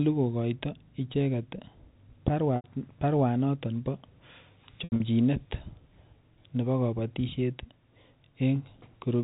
kogoito icheget barua noton bo chomjinet nebo kabatisiet ko kirupit